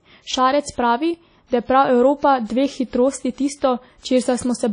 Šarec pravi, da je prav Evropa dveh hitrosti tisto, česar smo se